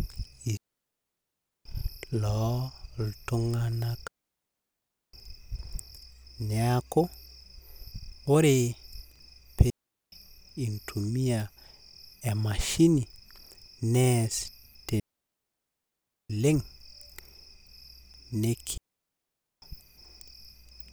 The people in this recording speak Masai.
loo iltunganak . Niaku ore pee intumia emashini nees oleng nikincho